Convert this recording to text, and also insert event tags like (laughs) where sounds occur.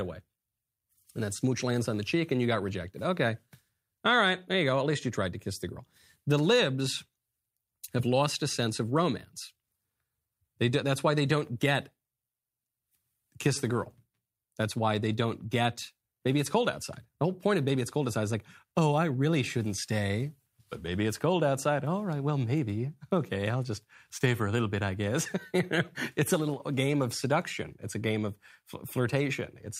away and that smooch lands on the cheek and you got rejected okay all right there you go at least you tried to kiss the girl the libs have lost a sense of romance they do, that's why they don't get kiss the girl that's why they don't get Maybe it's cold outside. The whole point of maybe it's cold outside is like, oh, I really shouldn't stay, but maybe it's cold outside. All right, well, maybe. (laughs) Okay, I'll just stay for a little bit, I guess. (laughs) it's a little game of seduction. It's a game of fl- flirtation. It's